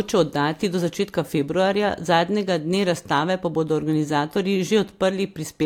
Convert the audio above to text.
mogoče oddati do začetka februarja, zadnjega dne razstave pa bodo organizatorji že odprli prispele